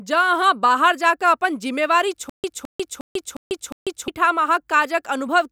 जँ अहाँ बाहर जा कऽ अपन जिम्मेवारी ठाम अहाँक काजक अनुभव